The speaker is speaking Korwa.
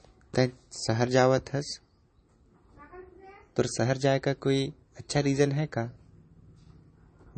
ते शहर जाथ हस तोर शहर जाये। के कोई अच्छा रीजन है का